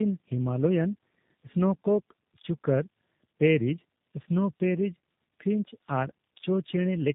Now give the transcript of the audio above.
ᱫᱤᱱ, Himalayan snowcock, chukar partridge, snow partridge, finch ᱟᱨ ᱪᱳ ᱪᱮᱸᱬᱮ